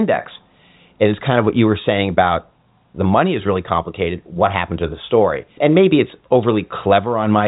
index. And it's kind of what you were saying about the money is really complicated. What happened to the story? And maybe it's overly clever on my